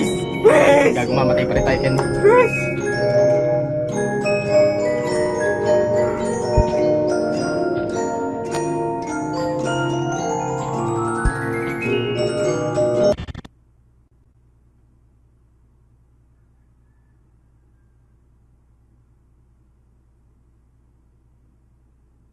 Please! Gago mamatay pa rin tayo, Ken. Please!